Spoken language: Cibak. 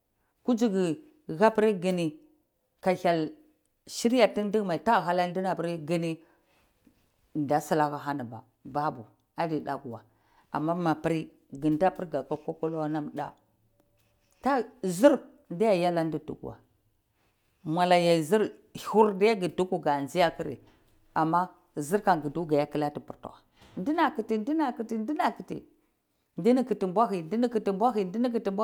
kuso kaka habir ka hyel shiryatini ka ha labar kullo ata kruro, da sulaka hani ado dakuwa, mabor kaga kwakolo namda zir ta ya ni du tukuwa, mula yaizir hurte kutuku kasorkr ama zir ku tukuka klati birtawa tini akuti dunakuti, tini kuti mbuahi tini kuhi buahi